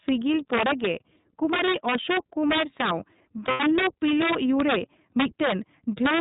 ᱥᱤᱜᱤᱞ ᱯᱚᱨᱮ ᱜᱮ, ᱠᱩᱢᱟᱨᱤ ᱚᱥᱳᱠ ᱠᱩᱢᱟᱨ ᱥᱟᱣ ᱰᱟᱱᱞᱳ ᱯᱤᱞᱳ ᱤᱭᱩ ᱨᱮ ᱢᱤᱫᱴᱟᱝ